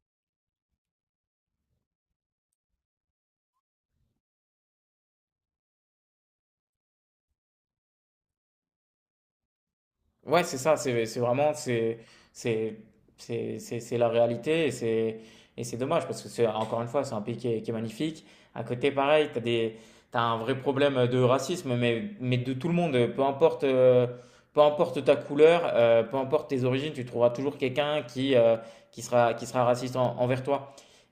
Ouais, c'est ça, c'est c'est vraiment, c'est c'est- c'est- c'est- c'est la réalité et c'est et c'est dommage parce que c'est encore une fois, c'est un pays qui est, qui est magnifique. À côté, pareil, t'as des, t'as un vrai problème de racisme, mais, mais de tout le monde, peu importe, euh, peu importe ta couleur, euh, peu importe tes origines, tu trouveras toujours quelqu'un qui, euh, qui sera, qui sera raciste en- envers toi.